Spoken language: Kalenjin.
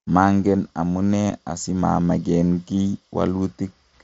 mangen amune asimameken kiy wolutik